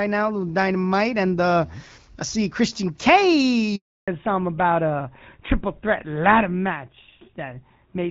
right now, a little dynamite. And uh, I see Christian Cage says something about a uh, triple threat ladder match that made